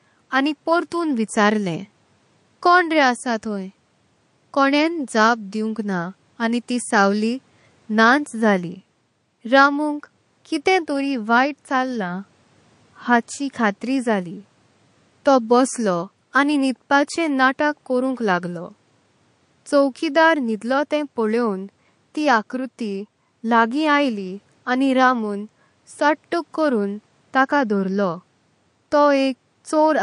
आनी पोर्तून। विचारले "कोण्न रे आसा तोई कोंणें जवाब दिऊंक ना आनी ती। सावली नांच झाली रामुंक किते तोरी वाईट चल्लं हाचि कत्रि झाली। तो बसलो आनी न्हिंदपाचे नाटक कोरंक लागलो चौकीदार। न्हिदलो तें पोल्लें ति आकृती लागिं आइलि आनी रामून। सत्त करून तका धरलो तो एक चोर